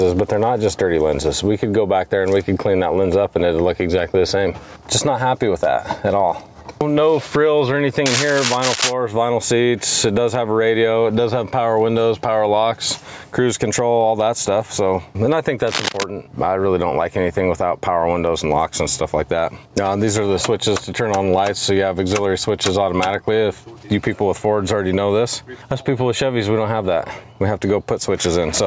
but they're not just dirty lenses. We could go back there and we could clean that lens up and it'd look exactly the same. Just not happy with that at all. No frills or anything in here, vinyl floors, vinyl seats. It does have a radio, it does have power windows, power locks, cruise control, all that stuff. So, and I think that's important. I really don't like anything without power windows and locks and stuff like that. Now, uh, these are the switches to turn on the lights. So you have auxiliary switches automatically. If you people with Fords already know this. Us people with Chevys, we don't have that. We have to go put switches in. So